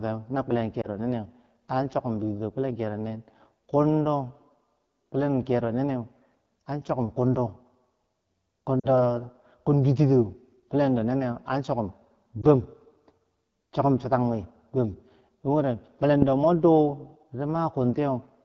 kulen kiyah ro nene an chokom jutiyo kulen kiyero nen an chokom kundo kun jutiro kulendo nene an chokom gwam, chokom chutang wi gwam, don wori kulendo mu dur ri makuntiyeh in